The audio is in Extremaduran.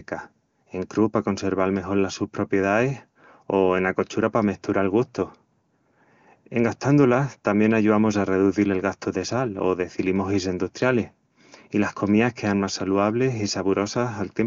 secas, en crúu pa conserval mejol la sus propiedais o ena cochura pa mestural gustus. En gastandu-las tamién ayuamus a reduzil el gastu de sal o de cilimojis endustrialis, i las comías quean más saluablis i saborosas al